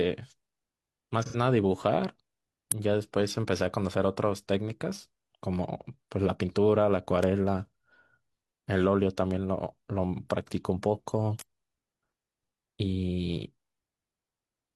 más nada dibujar. Ya después empecé a conocer otras técnicas como pues la pintura, la acuarela, el óleo también lo, lo practico un poco y,